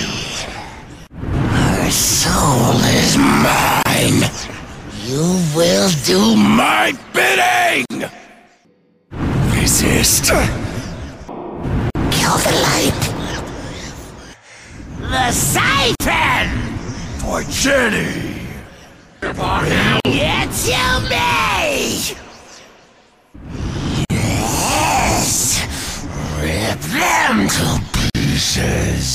Her soul is mine. You will do my bidding. Resist. Kill the light. The siphon! for Jenny! Upon him? You to me! Yes! Rip them to pieces!